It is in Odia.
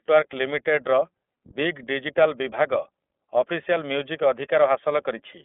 ନେଟୱାର୍କ ଲିମିଟେଡ୍‌ର ବିଗ୍ ଡିଜିଟାଲ୍ ବିଭାଗ ଅଫିସିଆଲ୍ ମ୍ୟୁଜିକ୍ ଅଧିକାର ହାସଲ କରିଛି ।